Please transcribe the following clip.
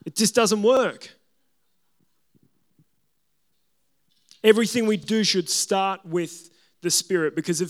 It just doesn't work. Everything we do should start with the Spirit because